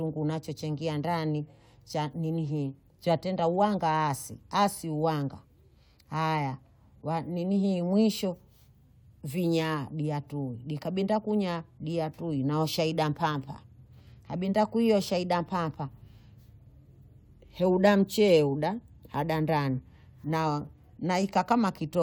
kitungu nacho chengia ndani. Cha nibi hi njatenda uwanga asi. Asi uwanga. Hayaa ninihe mwisho vinya diya tui. Nkabinda kunya diya tui na oshaida mpampa. Nkabinda kuyo oshaida mpampa. Huda mchie huda, hudan ndani. Na hika kama kitobo